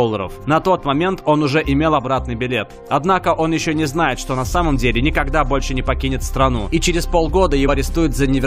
долларов. На тот момент он уже имел обратный билет. Однако он еще не знает, что на самом деле никогда больше не покинет страну. И через полгода его арестуют за